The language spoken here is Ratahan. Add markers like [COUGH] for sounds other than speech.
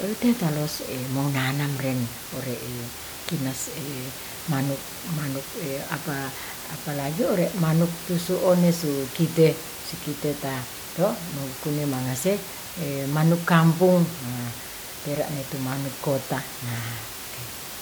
tetalos mau nanam ore'en kinas [HESITATION] manuk, apalagi ore' manuk tu su onesu kite sikite ta to no kune mangase manuk kampung tera ne tu manuk kota.